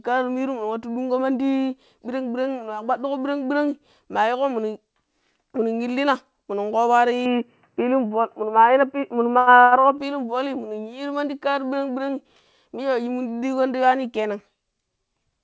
karo miru munun wattu ɗunko mandi ɓiranɓbiran munu ma kwaɗogo ɓiranɓiran i mayiko, munu illinah munu koɓo waroi pilin balli minuma yina minu ma warruko pilin balloyi minu yiru mandi kari ɓiran ɓiran minje weici minu dikon ta yuwani kenan.